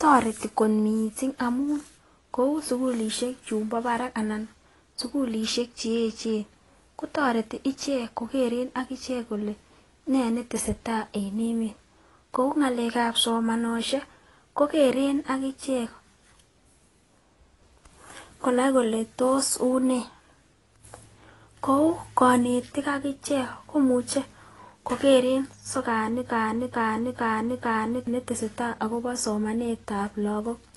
toretii kot missing amun kou sukulishek chun bo barak ana sukulishek cheyechen kotoreti ichek kokere akichek kole nee netesetai en emet kou ngalekab somanoshek kokeren akichek konai kole tos unee, kou konetik akichek komuche kokeren sokat niton netesetai akobo somanetab lokok chik